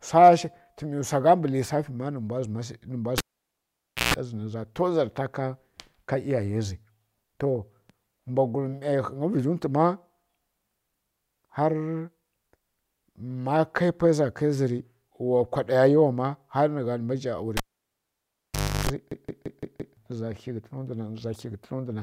kazhi tǝmi wsa gha shi ma nǝ kawai sai tozarta ka iyayai ya zi to mbwa gwul ˈmai ya ɦǝngy har ma kai zǝ pwai za kai zǝ ri wa kwaɗaya yawa ma har nǝ gha sǝghǝ sǝrri nza tsu bana nza khi ghǝtǝna ndwuna nza khi ghǝtǝna ndwuna